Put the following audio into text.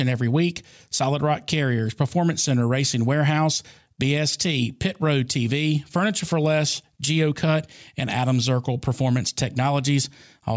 and every week Solid Rock Carriers, Performance Center Racing Warehouse, BST, Pit Road TV, Furniture for Less, GeoCut, and Adam Zirkel Performance Technologies. I